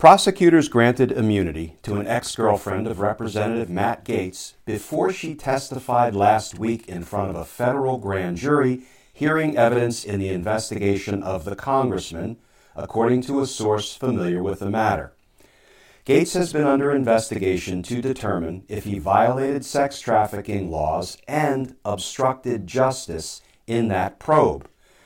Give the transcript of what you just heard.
Prosecutors granted immunity to an ex girlfriend of Representative Matt Gaetz before she testified last week in front of a federal grand jury hearing evidence in the investigation of the congressman, according to a source familiar with the matter. Gaetz has been under investigation to determine if he violated sex trafficking laws and obstructed justice in that probe.